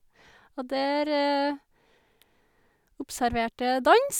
Og der observerte jeg dans.